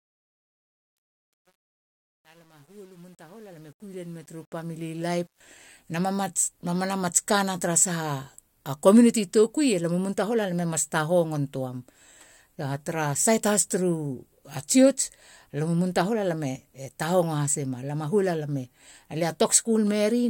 mountahol alam tu trensleteien na lam u mountahol e kui len mia turu pamili laip na mamana matska na tara saha a komuniti tokuina, alam u mountahol alam e tahongon nitöam. Ga tara sait has turu tsiots, lam u mountahol alam tahongo hasim. Alam u mountahol, alia a tokskul meri